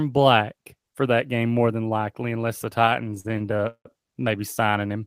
and black for that game more than likely, unless the Titans end up maybe signing him